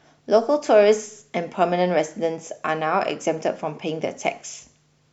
local tourists and permanent residents are now exempted from paying the tax